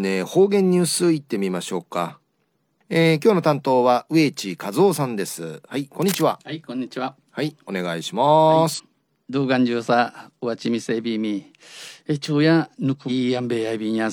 ね方言ニュースいってみましょうか、えー、今日の担当は上地和夫さんですはいこんにちははいこんにちははいお願いしま動画中さわちみせびみえ昼夜ぬくてやんべやびんや